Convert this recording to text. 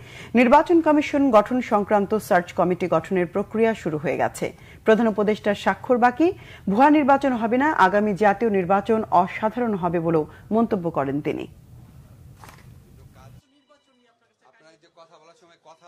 নির্বাচন কমিশন গঠন সংক্রান্ত সার্চ কমিটি গঠনের প্রক্রিয়া শুরু হয়ে গেছে প্রধান উপদেষ্টার স্বাক্ষর বাকি ভুয়া নির্বাচন হবে না আগামী জাতীয় নির্বাচন অসাধারণ হবে বলেও মন্তব্য করেন তিনি